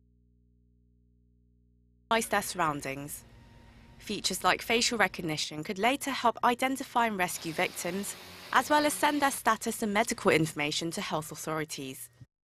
analyse their surroundings. Features like facial recognition could later help identify and rescue victims, as well as send their status and medical information to health authorities.